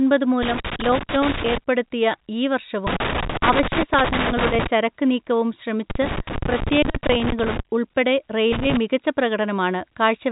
പത്തൊൻപത് മൂലം ലോക്ക്ഡൗൺ ഏർപ്പെടുത്തിയ ഈ വർഷവും അവശ്യ സാധനങ്ങളുടെ ചരക്ക് നീക്കവും ശ്രമിച്ച് പ്രത്യേക ട്രെയിനുകളും ഉളൾപ്പെടെ റെയിൽവേ മികച്ച പ്രകടനമാണ് കാഴ്ച